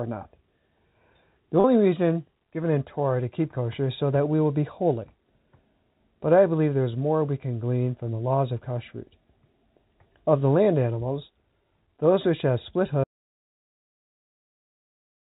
not. The only reason given in Torah to keep kosher is so that we will be holy. But I believe there is more we can glean from the laws of kashrut. Of the land animals, those which have split hooves